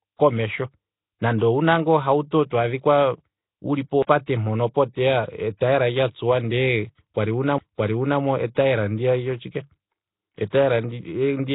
komesho nande owuna ngaa ohauto twaadhikwa wuli po- pate mpono etayi yela lya tsuwa ndele kwali wu namo etayela ndiya lyatshike, etayi yela ndiya